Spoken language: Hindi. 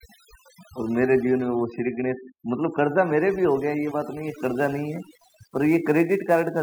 और मेरे जीवन में वो श्री गणेश मतलब कर्जा मेरे भी हो गया ये बात नहीं है कर्जा नहीं है पर ये क्रेडिट कार्ड का